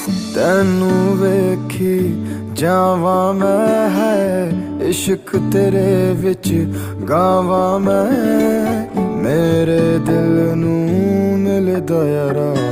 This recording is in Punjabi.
ਤੈਨੂੰ ਵੇਖੀ ਜਾਵਾ ਮੈਂ ਹੈ ਇਸ਼ਕ ਤੇਰੇ ਵਿੱਚ ਗਾਵਾ ਮੈਂ ਮੇਰੇ ਦਿਲ ਨੂੰ ਮਿਲਦਾ ਯਾਰਾ